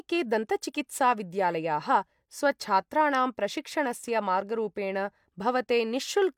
अनेके दन्त चिकित्सा विद्यालयाः स्वछात्राणां प्रशिक्षणस्य मार्गरूपेण भवते निःशुल्कं